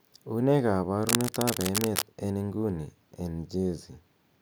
unee koborunet ab emet en inguni en jersey